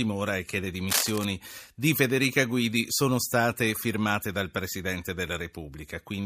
ora è che le dimissioni di Federica Guidi sono state firmate dal Presidente della Repubblica, quindi